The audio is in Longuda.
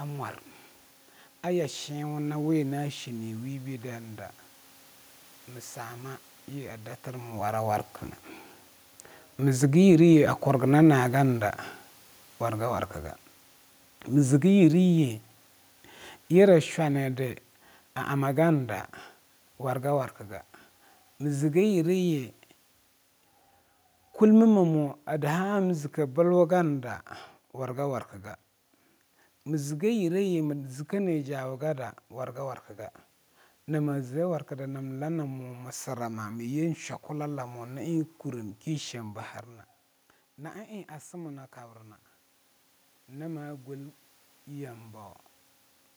a mwar aya sheinwa nawi na shini wibidain da msama yi adatr mwarawarkna. mzga yireyi a kurgnagda warg warkga, mzga yireyi yira shwanidi a amaganda wargwarkga, mzga yireyi kulmmeme adaha am zke blwuganda wargawakga, mzga yireyi mzke nijawu ganda wagwarkga. Nama ze warkde namla na msrirama na myenshwakwul'ame naneh kurem ke shiem ba harna. Na'a eing asmuna kabrna nyina ma gol yambawa